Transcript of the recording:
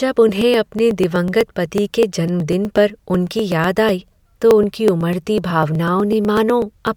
जब उन्हें अपने दिवंगत पति के जन्मदिन पर उनकी याद आई तो उनमें उमड़ती भावनाओं ने मानो